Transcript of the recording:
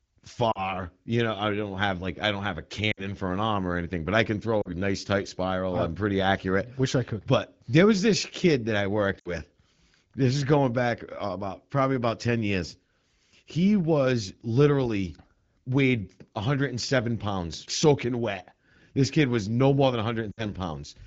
far. You know, I don't have like I don't have a cannon for an arm or anything, but I can throw a nice tight spiral. I'm pretty accurate. Wish I could. But there was this kid that I worked with. This is going back uh, about probably about 10 years. He was literally weighed 107 pounds, soaking wet. This kid was no more than 110 pounds.